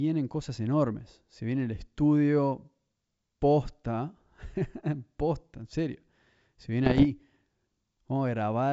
vienen cosas enormes, se viene el estudio posta, posta, en serio, se viene ahí, vamos a grabar